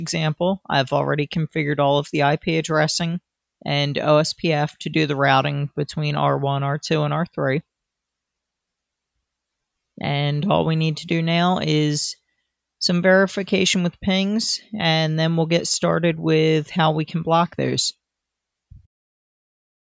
example, I've already configured all of the IP addressing and OSPF to do the routing between R1, R2, and R3. And all we need to do now is some verification with pings, and then we'll get started with how we can block those.